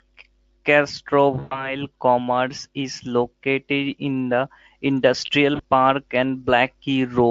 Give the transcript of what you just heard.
Castroville's commerce is located in the Industrial Park on Blackie